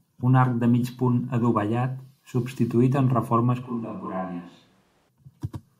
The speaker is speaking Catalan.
un arc de mig punt adovellat, substituït en reformes contemporànies.